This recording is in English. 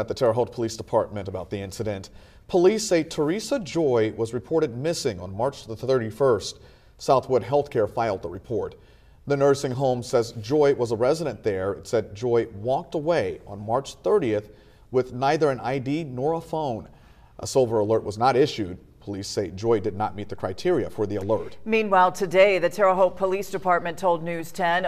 at the Terre Haute Police Department about the incident. Police say Teresa Joy was reported missing on March the 31st. Southwood Healthcare filed the report. The nursing home says Joy was a resident there. It said Joy walked away on March 30th with neither an ID nor a phone. A silver alert was not issued. Police say Joy did not meet the criteria for the alert. Meanwhile, today, the Terre Haute Police Department told News 10 a